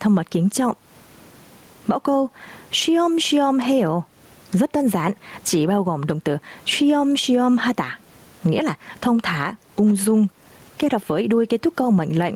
thâm mật kính trọng. Mẫu câu shiom shiom heo rất đơn giản, chỉ bao gồm động từ shiom shiom hata, nghĩa là thông thả, ung dung, kết hợp với đuôi kết thúc câu mệnh lệnh